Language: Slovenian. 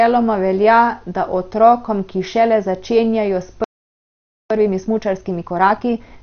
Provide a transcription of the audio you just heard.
Načeloma velja, da otrokom, ki šele začenjajo s prvimi smučarskimi koraki,